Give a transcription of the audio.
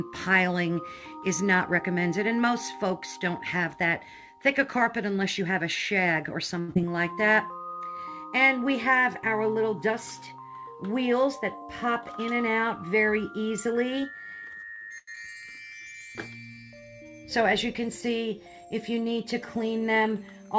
piling is not recommended. And most folks don't have that thick a carpet unless you have a shag or something like that. And we have our little dust wheels that pop in and out very easily. So as you can see, if you need to clean them,